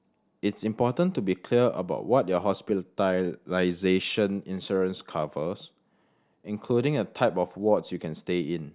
it's important to be clear about what your hospitalization insurance covers including a type of wards you can stay in